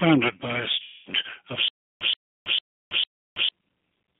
founded by a student of